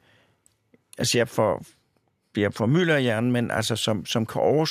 altså jeg får, bliver for mylder i hjernen, men altså som, som kan overskue